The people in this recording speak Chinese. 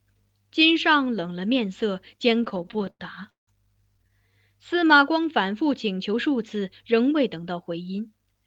金尚冷了面色，缄口不答。司马光反复请求数次，仍未等到回音。